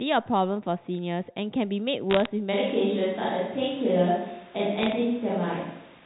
a problem for seniors and can be made worse with medications such as painkillers and antihistamines